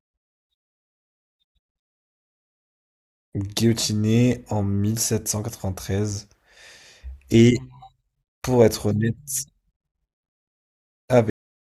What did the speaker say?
Guillotiné en 1793. Et pour être honnête avec